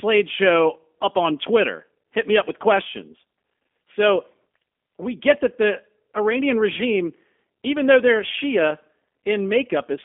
Slade Show up on Twitter. Hit me up with questions. So we get that the Iranian regime, even though they're Shia in makeup as